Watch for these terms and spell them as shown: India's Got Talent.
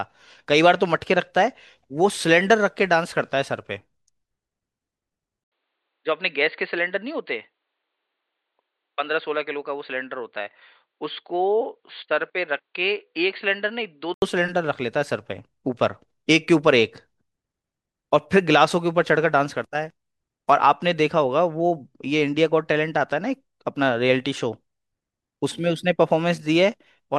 कई बार तो मटके रखता है वो सिलेंडर रख के डांस करता है सर पे जो अपने गैस के सिलेंडर नहीं होते पंद्रह सोलह किलो का वो सिलेंडर होता है उसको सर पे रख के एक सिलेंडर नहीं दो दो सिलेंडर रख लेता है सर पे ऊपर एक के ऊपर एक और फिर गिलासों के ऊपर चढ़कर डांस करता है और आपने देखा होगा वो ये इंडिया गॉट टैलेंट आता है ना एक अपना रियलिटी शो उसमें उसने परफॉर्मेंस दी है और